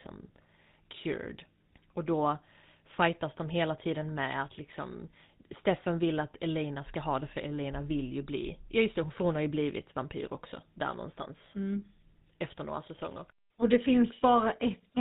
liksom cured. Och då fightas de hela tiden med att liksom Steffen vill att Elena ska ha det för Elena vill ju bli, ja just det, för hon har ju blivit vampyr också, där någonstans. Mm. Efter några säsonger. Och det finns bara ett,